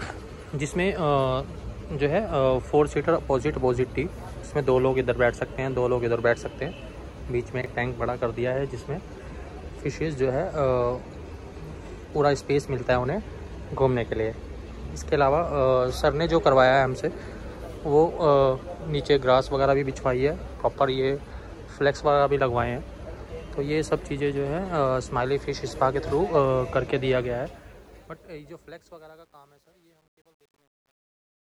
जिसमें जो है फोर सीटर अपोजिट अपोजिट थी इसमें दो लोग इधर बैठ सकते हैं दो लोग इधर बैठ सकते हैं बीच में एक टैंक बड़ा कर दिया है जिसमें फिशेज़ जो है पूरा स्पेस मिलता है उन्हें घूमने के लिए इसके अलावा सर ने जो करवाया है हमसे वो आ, नीचे ग्रास वगैरह भी बिछवाई है प्रॉपर ये फ्लैक्स वगैरह भी लगवाए हैं तो ये सब चीज़ें जो है स्माइली फिश स्पा के थ्रू करके दिया गया है बट ये जो फ्लैक्स वगैरह का काम है सर ये हम केवल दिल्ली एनसीआर में ही करते